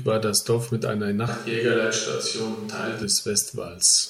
war das Dorf mit einer Nachtjäger-Leitstation Teil des Westwalls.